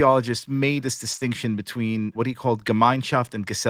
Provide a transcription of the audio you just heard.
sociologist made this distinction between what he called Gemeinschaft and